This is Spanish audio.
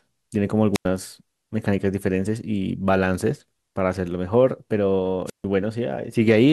Tiene como algunas mecánicas diferentes y balances para hacerlo mejor, pero bueno, sí, ah, sigue ahí.